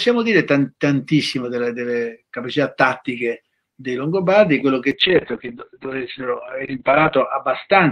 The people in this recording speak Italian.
possiamo dire tantissimo delle, delle, capacità tattiche dei Longobardi, quello che è certo è che dovessero aver imparato abbastanza